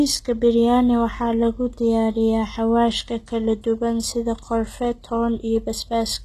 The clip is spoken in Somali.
Bariiska Biryani waxaa lagu diyaariyaa xawaashka kala duwan sida qorfe, toon, iyo basbaaska.